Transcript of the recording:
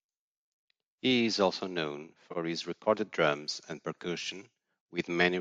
He is also known for his recorded drums and percussion with many